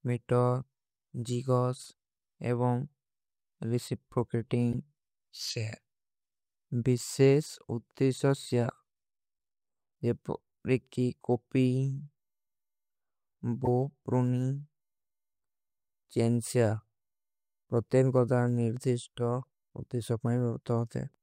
Metre, jigsaw, ଏବଂ, ଲିସିପ୍ପୋକେଟିଂଗ, saw ଵିଶେଷ। ଉତ୍ତିଷସ ସ୍ଯା ଜେପରିକୀ କୋପୀ ବୋ ପୁରୁଣୀ। ଚେନ ସ୍ଯା ପ୍ରତେନ ଗଧା ନିର୍ଦିଷ୍ଟୋ ଉତ୍ତିଷସ ମେଂ ଭୀ ଉତ୍ତା ହୋତେ ହୈ।